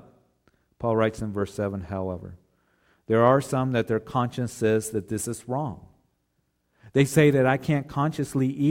Paul writes in verse 7, however, there are some that their conscience says that this is wrong. They say that I can't consciously eat